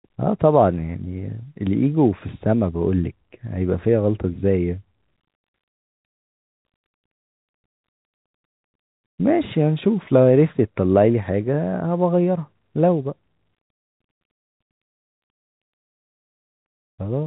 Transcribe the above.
اه طبعا يعني الايجو في السما بقولك هيبقى فيها غلطة ازاي يعني. ماشي هنشوف لو عرفت تطلعي لي حاجة هبقى اغيرها لو بقى خلاص